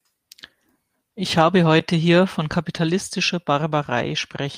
Ich habe heute hier von kapitalistischer Barbarei sprechen